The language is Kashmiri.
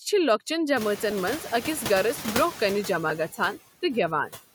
چھِ لوكچن جمٲژن منٛز أکِس گَھرس برٛونٛہہ کنہِ جمع گَژھان تہٕ گٮ۪وان ۔